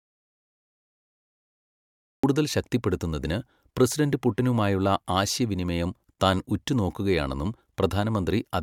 കൂടുതൽ ശക്തിപ്പെടുത്തുന്നതിന് പ്രസിഡന്റ് പുട്ടിനുമായുള്ള ആശയവിനിമയം താൻ ഉറ്റുനോക്കുകയാണെന്നും പ്രധാനമന്ത്രി